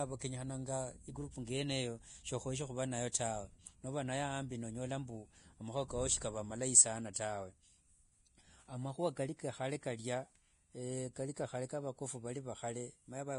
avo kenyekhananga igroup nga yene eyo solanyolekhanamo tawe. Nova inayo ambi nonyola mbu makhua kao silava malai sana tawe. Amakhua kali ka khale kalia kali ka khale vakofu valiva khale, omanyire